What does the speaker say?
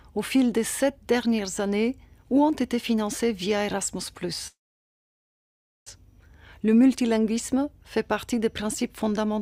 au fil des sept dernières années ou ont été financés via Erasmus ⁇ Le multilinguisme fait partie des principes fondamentaux